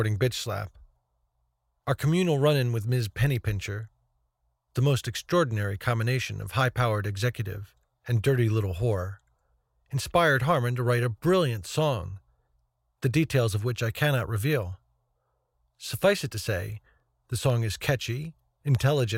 Bitch Slap. Our communal run in with Ms. Pincher, the most extraordinary combination of high powered executive and dirty little whore, inspired Harmon to write a brilliant song, the details of which I cannot reveal. Suffice it to say, the song is catchy, intelligent,